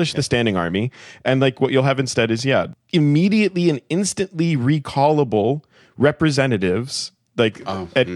yeah. the standing army and like what you'll have instead is yeah immediately and instantly recallable representatives like oh, at mm,